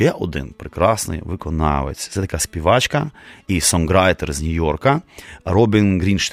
один прекрасний виконавець. Це така співачка і сонграйтер з Нью-Йорка Робін Грінштейн.